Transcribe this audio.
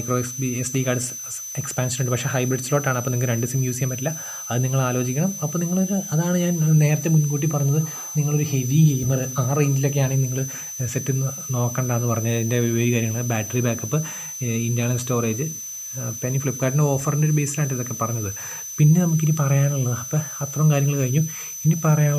micro എക്സ് ബി S D card expansion ഉണ്ട് പക്ഷേ ഹൈബ്രിഡ് സ്ലോട്ടാണ് അപ്പോൾ നിങ്ങൾക്ക് രണ്ട് സിം യൂസ് ചെയ്യാൻ പറ്റില്ല അത് നിങ്ങൾ ആലോചിക്കണം അപ്പോൾ നിങ്ങളൊരു അതാണ് ഞാൻ നേരത്തെ മുൻകൂട്ടി പറഞ്ഞത് നിങ്ങളൊരു ഹെവി ഗെയിമർ ആ റേഞ്ചിലൊക്കെ ആണെങ്കിൽ നിങ്ങൾ സെറ്റ് നോക്കണ്ട എന്ന് പറഞ്ഞതിൻ്റെ ഒരു കാര്യങ്ങൾ ബാറ്ററി ബാക്കപ്പ് ഇൻറ്റേർണൽ സ്റ്റോറേജ് അപ്പം ഇനി ഫ്ലിപ്കാർട്ടിൻ്റെ ഓഫറിൻ്റെ ഒരു ബേസിലായിട്ട് ഇതൊക്കെ പറഞ്ഞത് പിന്നെ നമുക്കിനി പറയാനുള്ളത് അപ്പം അത്രയും കാര്യങ്ങൾ കഴിഞ്ഞു ഇനി പറയാനുള്ള